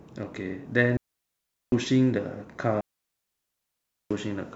okay then pushing the car pushing the